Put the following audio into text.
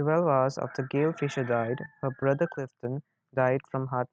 Twelve hours after Gail Fisher died, her brother Clifton died from heart